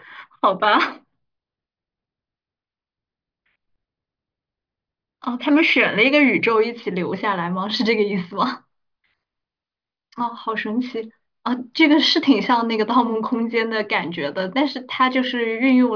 好吧。哦，他们选了一个宇宙一起留下来吗？是这个意思吗？哦，好神奇啊！这个是挺像那个《盗梦空间》的感觉的，但是它就是运用